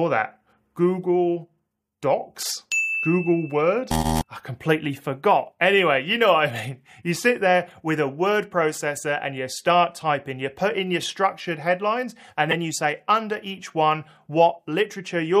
that? Google Docs? Google Word? I completely forgot. Anyway, you know what I mean. You sit there with a word processor and you start typing. You put in your structured headlines and then you say under each one what literature you're